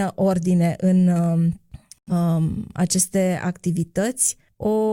ordine în um, um, aceste activități. O